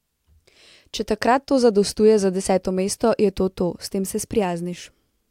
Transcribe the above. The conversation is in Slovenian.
Če takrat to zadostuje za deseto mesto, je to to, s tem se sprijazniš.